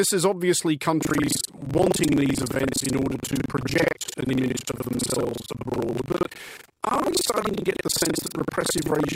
is obviously countries wanting these events in order to project an image of themselves abroad. But are we starting to get the sense that repressive regimes